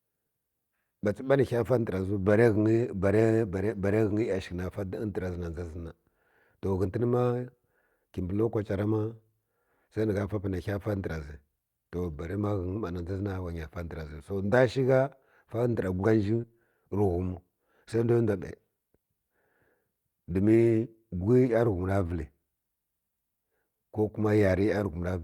Bats ba nə hai fa ndər ziw ba lə ghə nyi yasəki na fa ndəra zi na ɗʒu zi na to ghəten ma kiji lokace ra ma sa nə gha fa panə ghə fa ndər zi to balə ma ghər nyi ma na dʒu zi na wa nya fa ndar zi su ndw shi gha fa ndəra gura njiw rə ghumu sa du ndw bə domin guni yarighum ra vəl ko kuma yuri yau dhuma ra